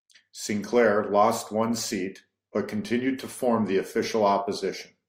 Sinclair, lost one seat, but continued to form the official opposition.